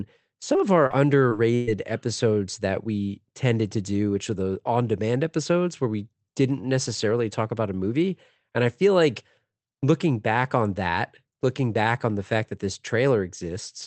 some of our underrated episodes that we tended to do, which are the on-demand episodes where we didn't necessarily talk about a movie. And I feel like looking back on that, looking back on the fact that this trailer exists,